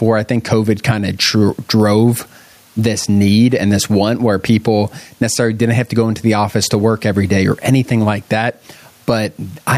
I think COVID kind of drove this need and this want where people necessarily didn't have to go into the office to work every day or anything like that. But I